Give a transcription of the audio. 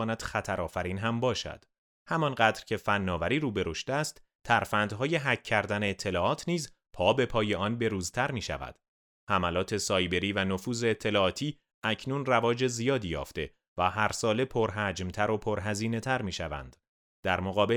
خطرآفرین هم باشد. همانقدر که فناوری رو به رشد است، ترفندهای حک کردن اطلاعات نیز پا به پای آن بروزتر می شود. حملات سایبری و نفوذ اطلاعاتی اکنون رواج زیادی یافته و هر ساله پرحجمتر و پرهزینه تر می شوند. در مقابل